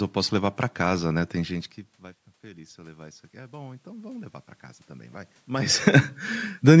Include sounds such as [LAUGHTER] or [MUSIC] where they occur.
eu posso levar para casa, né? Tem gente que vai ficar feliz se eu levar isso aqui. É bom, então vamos levar para casa também, vai. Mas [LAUGHS] Danilo,